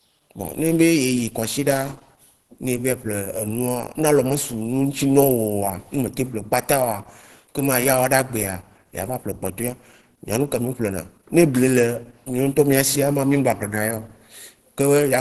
Bon, ne enyi be eyi kɔsiɖaa, ne evayi ƒle enua, ne alɔ me su nua wó ŋutsi ne wò oa, ne me te ƒle kpata oa, kema Yawoɖagbea, yea va ƒle kpɔtɔea. ne ebli le míawo ŋutɔ mía sia, mí me gba ƒle na yea oo. Ke la